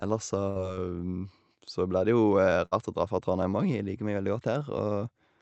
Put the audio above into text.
Ellers så så blir det jo rart å dra fra Trondheim òg, jeg liker meg veldig godt her, og